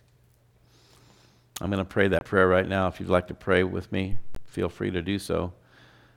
I'm going to pray that prayer right now. If you'd like to pray with me, feel free to do so.